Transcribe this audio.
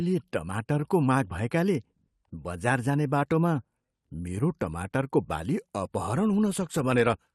अहिले टमाटरको माग भएकाले बजार जाने बाटोमा मेरो टमाटरको बाली अपहरण हुन सक्छ भनेर